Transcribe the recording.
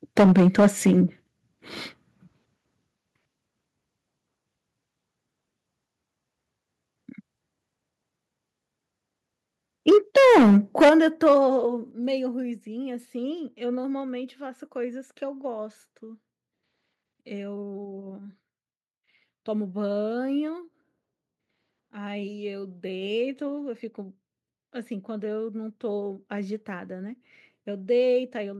também tô assim. Então, quando eu tô meio ruizinha assim, eu normalmente faço coisas que eu gosto. Eu tomo banho, aí eu deito, eu fico assim, quando eu não tô agitada, né? Eu deito, aí eu